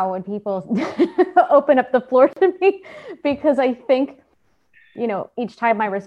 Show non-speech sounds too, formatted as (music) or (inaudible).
when people (laughs) open up the floor to me (laughs) because I think, you know, each time my